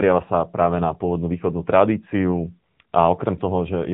sa práve na pôvodnú východnú tradíciu a okrem toho, že